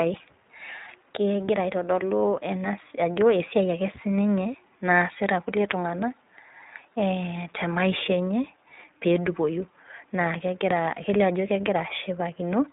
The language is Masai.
kegira aitodolu ajo esiai ake sininye naasita irkulie tung'anak, temaisha enye pedupoyu. Naa kegira kelio ajo kegira ashipakino